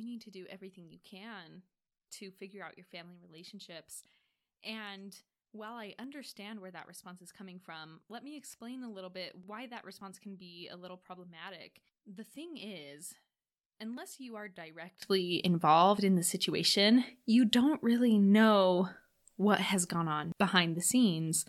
need to do everything you can to figure out your family relationships. And while I understand where that response is coming from, let me explain a little bit why that response can be a little problematic. The thing is, unless you are directly involved in the situation, you don't really know what has gone on behind the scenes.